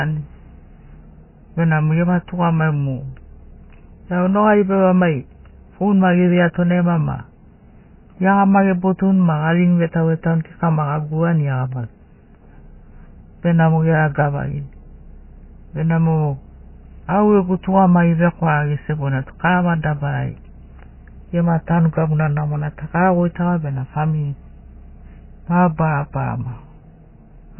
benamo gema tugamagi mo noga ribariba mai fon ma eveiato nai ma ma iagama ebotuni ma aring vetauvetauni kika ma agurugani iagama benamo eragavagini benamo au gegu tugamagi vekwaragi sebona tu karama dabarai gema tanu gabuna namona ta gara goitagoa bena famiri mabarabarama